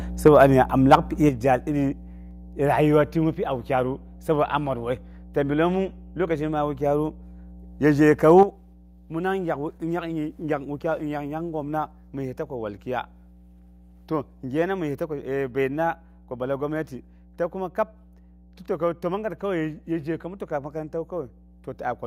Nya am lak pi'iya jal iri rayuwa ti pi a wukya retru. Sabo am mər wei. Ta ɓilemu lokashi ma wukyaru, yezheka wu minang gyak wu- gyak- nyang, gyaknyang ghom na mi yi ta ko walkiya, toh ghe na mi yi ta ko beyetna, ko bala gwabnati, ta kuma kab ti ta təmong gar kawai ye zhekawu kamit toh kab makarantawu kawai, toh ti a